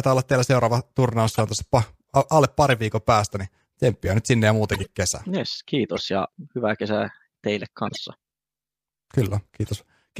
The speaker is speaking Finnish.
taitaa olla teillä seuraava turnaus, se on tuossa pa- alle pari viikon päästä, niin Tsemppiä nyt sinne ja muutenkin kesä. Yes, kiitos ja hyvää kesää teille kanssa. Kyllä, kiitos.